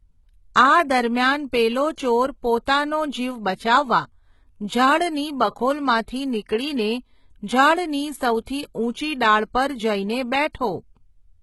આ દરમિયાન પેલો ચોર પોતાનો જીવ બચાવવા,, ઝાડની બખોલમાંથી નીકળીને ઝાડની સૌથી ઊંચી ડાળ પર જઈને બેઠો.